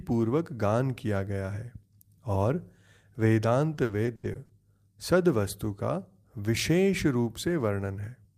प्रीतिपूर्वक गान किया गया है और वेदांत वेद्य सदवस्तु का विशेष रूप से वर्णन है